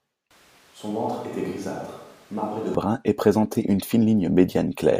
Son ventre était grisâtre, marbré de brun et présentait une fine ligne médiane